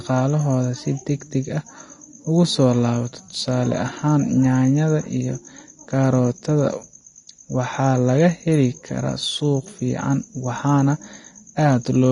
dhaqaalahooda si degdeg ah ugu soo laabto. Tusaale ahaan, yaanyada iyo karootada waxaa laga heli karaa suuq fiican, waxaana aad